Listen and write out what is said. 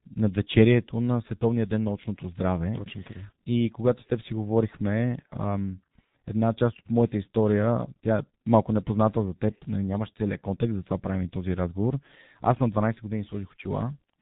надвечерието на Световния ден на очното здраве. Точно така. И когато с теб си говорихме, ам, една част от моята история, тя е малко непозната за теб, нали, нямаш целият контекст, затова правим и този разговор. Аз на 12 години сложих очила